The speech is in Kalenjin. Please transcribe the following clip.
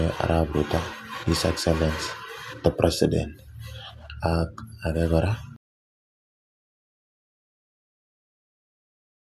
ruto his exellency the President ak age kora